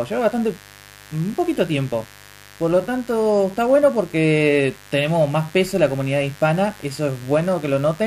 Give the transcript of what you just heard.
lleva bastante, un poquito tiempo. Por lo tanto, está bueno porque tenemos más peso en la comunidad hispana, eso es bueno que lo noten.